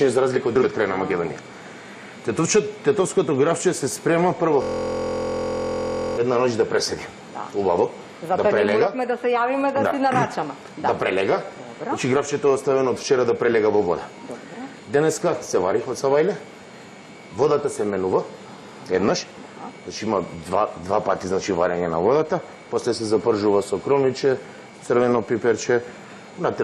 за разлика од другиот крај на Македонија. Тетовче, тетовското графче се спрема прво, една ноќ да преседи. Да. Убаво. Затоа да прелега. Затоа да се јавиме да, да. си нарачаме. Да, да прелега. Добро. Значи графчето е оставено од вчера да прелега во вода. Добро. Денеска се вари од Савајле. Водата се менува еднаш. Значи има два, два пати значи варење на водата после се запржува со кромиче, црвено пиперче, натре